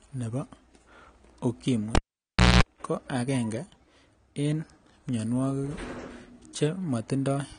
nebo ukimwi ko agenge en mianwogik Che matindoi